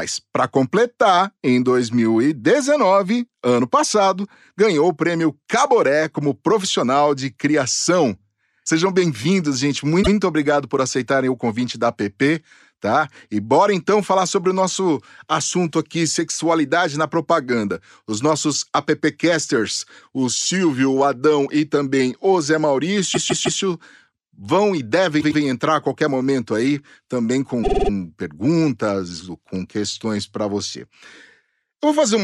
Para completar, em 2019, ano passado, ganhou o prêmio Caboré como profissional de criação. Sejam bem-vindos, gente. Muito obrigado por aceitarem o convite da APP tá? E bora então falar sobre o nosso assunto aqui, sexualidade na propaganda. Os nossos appcasters, o Silvio, o Adão e também o Zé Maurício, vão e devem entrar a qualquer momento aí, também com perguntas, com questões para você. Eu vou fazer uma